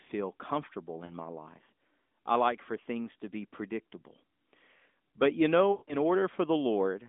feel comfortable my life. I like for things to be predictable. But you know, order for the Lord